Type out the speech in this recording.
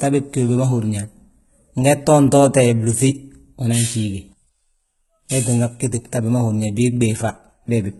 bi bgíw, bi ma húrin yaa, ngette untoote blúŧi, unan jiige, wee tinga bigiti bta bi ma húrin yaa, bii ɓéeŧa, bee bi